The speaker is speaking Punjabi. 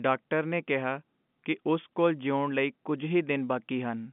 ਡਾਕਟਰ ਨੇ ਕਿਹਾ ਕਿ ਉਸ ਕੋਲ ਜਿਉਣ ਲਈ ਕੁੱਝ ਹੀ ਦਿਨ ਬਾਕੀ ਹਨ।